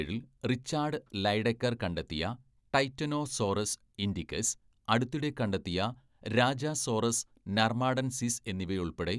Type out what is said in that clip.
Richard Lydekker കണ്ടെത്തിയ Titanosaurus indicus, അടുത്തിടെ കണ്ടെത്തിയ രാജസോറസ് നർമാഡൻസിസ് എന്നിവയുൾപ്പെടെ